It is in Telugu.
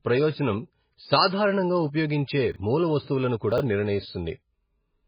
ప్రయోజనం సాధారణంగా ఉపయోగించే మూలవస్తువులను కూడా నిర్ణయిస్తుంది.